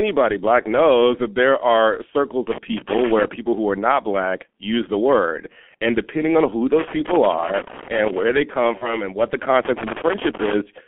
anybody black knows that there are circles of people where people who are not black use the word. And depending on who those people are and where they come and what the context of the friendship is,